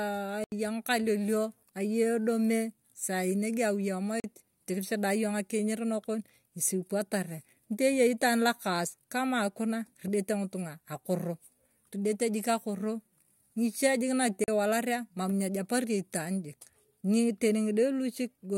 ng'akalalio aya edome saii neke awii emoit mtii kichidaa iyong ng'akiinyir nakom ngesi ipwataria mtii eyei itwaan lokaasi kama hakuna iridiete ng'itungaa akoro irdetee jik akoro ng'iche jik natete iwalaria mam ne yapani itwaan teni ng'idae louchik